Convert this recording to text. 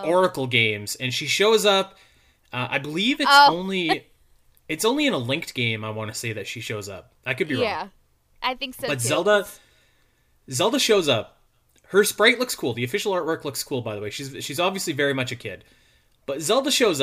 Oracle games, and she shows up. Uh, I believe it's oh. only it's only in a linked game. I want to say that she shows up. I could be yeah, wrong. Yeah, I think so. But too. Zelda, Zelda shows up. Her sprite looks cool. The official artwork looks cool, by the way. She's she's obviously very much a kid, but Zelda shows